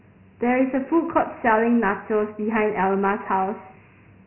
there is a food court selling Nachos behind Elma's house